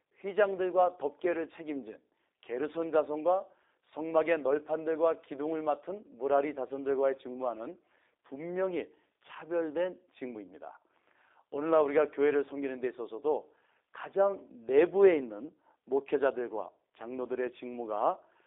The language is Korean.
휘장들과 덮개를 책임진 게르손 자손과 성막의 널판들과 기둥을 맡은 무라리 자손들과의 직무와는 분명히 차별된 직무입니다. 오늘날 우리가 교회를 섬기는 데 있어서도 가장 내부에 있는 목회자들과 장로들의 직무가